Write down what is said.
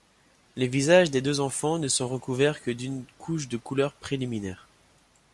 Les visages des deux enfants ne sont recouverts que d'une couche de couleur préliminaire.